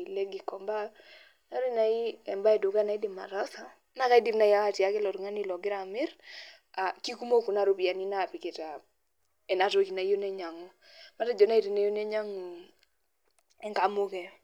le gikomba, ore naii embaye edukuya naidim ataasa, naa kaidim naii atiaki ilo tungani logira amir kekumok kuna iropiyiani naagira apikita enatoki nayeu nainyang'u, matejo nai tanayeu nainyangu inkamuke,